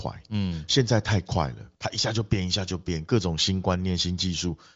嗯，现在太快了，它一下就变，一下就变，各种新观念、新技术